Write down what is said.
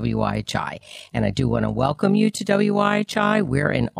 WIHI. And I do want to welcome you to WIHI. We're an